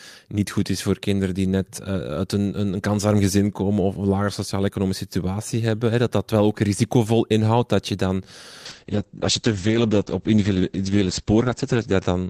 niet goed is voor kinderen die net eh, uit een, een kansarm gezin komen of lagere sociaal-economische situatie hebben, hè, dat dat wel ook risicovol inhoudt dat je dan, ja, als je te veel op dat op individuele spoor gaat zetten, dat je daar dan